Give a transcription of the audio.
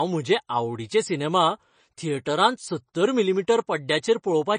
म्हजे आवडीचे सिनेमा थियेटरांत सत्तर मी.मी. पड्ड्याचेर पळोवपाची